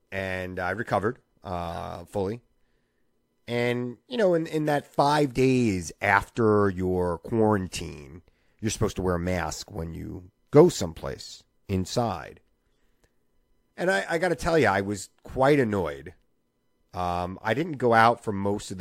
and I recovered uh, fully. And, you know, in, in that five days after your quarantine, you're supposed to wear a mask when you go someplace inside. And I, I got to tell you, I was quite annoyed. Um, I didn't go out for most of